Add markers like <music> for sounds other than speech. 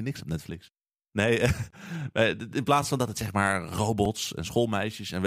niks op Netflix. Nee, <laughs> in plaats van dat het zeg maar robots en schoolmeisjes en weet